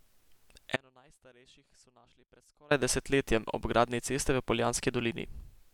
desetletjem ob gradnji ceste v Poljanski dolini.